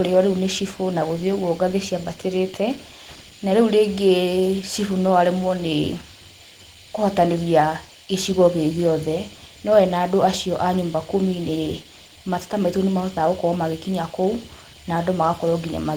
kũrĩ o rĩu nĩ cibũ na gũthiĩ ũguo ngathĩ ciambatĩrĩte na rĩu rĩngĩ cibũ no aremwo nĩ kũhotanĩria gĩcigo gĩ giothe, no arĩ na andũ acio a nyumba kumi mateta maitũ nimahotaga gũkorwo magĩkinya kũu na andũ magakorwo nginya